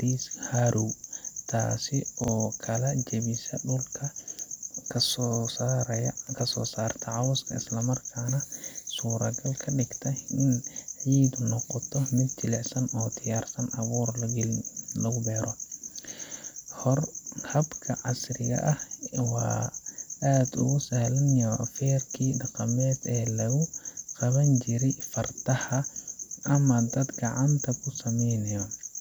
disc harrow, taas oo kala jebisa dhulka, ka saarta cawska, isla markaana suurtagal ka dhigta in ciiddu noqoto mid jilicsan oo u diyaarsan in abuur lagu beero. Habkan casriga ah waxa uu aad uga sahlan yahay feerkii dhaqameedka ee lagu qaban jiray fardaha ama dad gacanta ku sameeya.